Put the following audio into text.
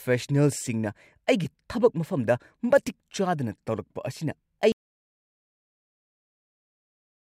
ꯄ꯭ꯔꯣꯐꯦꯁꯅꯦꯜꯁꯤꯡꯅ ꯑꯩꯒꯤ ꯊꯕꯛ ꯃꯐꯝꯗ ꯃꯇꯤꯛ ꯆꯥꯗꯅ ꯇꯧꯔꯛꯄ ꯑꯁꯤꯅ ꯑꯩ ꯍꯦꯟꯗꯣꯛꯂꯝꯃꯤ꯫